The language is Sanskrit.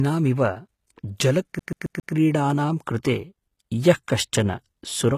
जलक्रीडानां कृते यःकश्चन